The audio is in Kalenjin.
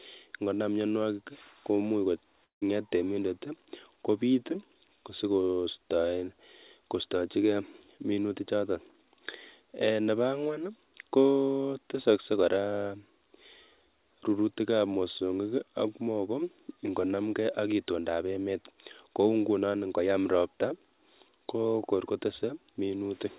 ngonam mnyanwokik komuch kong'et temindet kobiit, sikoistoen kostochikei minutik chootok. nebo ang'wan, kotesakse kora minutik ap mosong'ik ak mogo ngonamgei ak itondapemet, kou nguno koyam ropta kotese minutik.